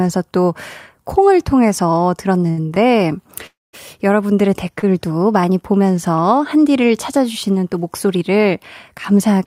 또, 콩을 통해서 들었는데 여러분들의 댓글도 많이 보면서 한디를 찾아주시는 또 목소리를 감사하게